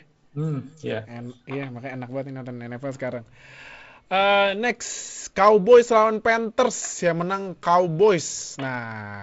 Hmm, yeah. Iya. iya, makanya enak banget nonton NFL sekarang. Uh, next, Cowboys lawan Panthers yang menang Cowboys. Nah,